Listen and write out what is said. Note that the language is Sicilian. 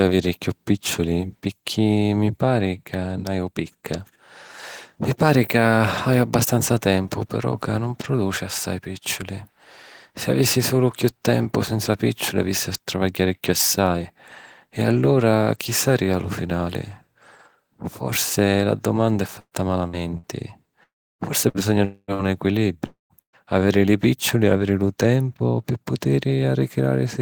aviri chiù picciuli picchì mi pari ca n'haiu picca. Mi pari ca haiu abbastanza tempu pero ca nun produci assai picciuli. Si avissi sulu chiù tempu senza picciuli, avissi a travagghiari chiù assai, e allura chi sarìa lu finali? Forse la domanda è fatta malamenti? Forse bisogna un equilibriu. Haviri li picciuli e haviri lu tempu pi putiri arricriarisi